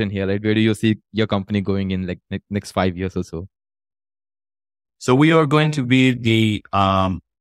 here, right? Where do you see your company going in like ne- next five years or so? So we are going to be the um,